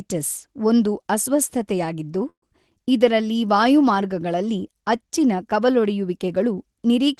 ಒಂದು ಅಸ್ವಸ್ಥತೆಯಾಗಿದ್ದು, ಇದರಲ್ಲಿ ವಾಯುಮಾರ್ಗಗಳಲ್ಲಿ ಅಚ್ಚಿನ ಕವಲೊಡೆಯುವಿಕೆಗಳು